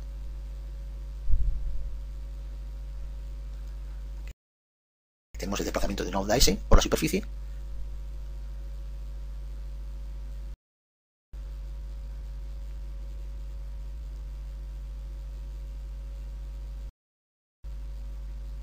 tenemos el desplazamiento de una onda S por la superficie.